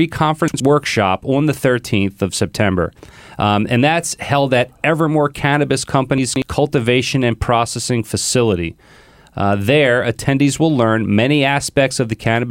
pre-conference workshop on the 13th of September. Um, and that's held at Evermore Cannabis Company's cultivation and processing facility. Uh, there, attendees will learn many aspects of the cannabis